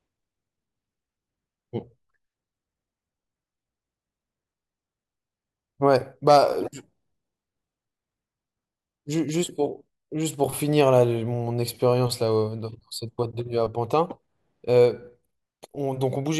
Mm. Ouais, bah, ju- juste pour, juste pour finir là, le- mon expérience là, euh, dans cette boîte de nuit à Pantin. euh, on- donc on bougeait